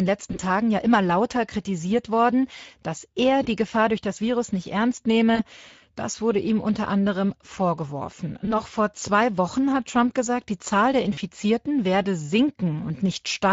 letzten Tagen ja immer lauter kritisiert worden, dass er die Gefahr durch das Virus nicht ernst nehme. Das wurde ihm unter anderem vorgeworfen. Noch vor zwei Wochen hat Trump gesagt, die Zahl der Infizierten werde sinken und nicht